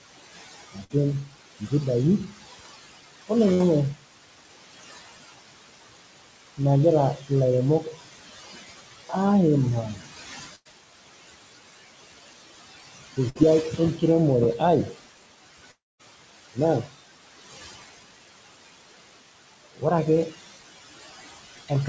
ashu nchidai oloingangi nagira ilaremok aimaa tesiai enkiremore aai na ore ake